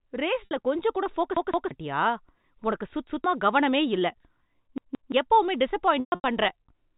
ரேஸ்ல கொஞ்சம் கூட ஃபோக்கஸ் பண்ண மாட்டியா? உனக்கு சுத்தமா கவனமே இல்ல. நீ என்ன எப்பவுமே டிசப்பாய்ண்ட்தான் பண்ற.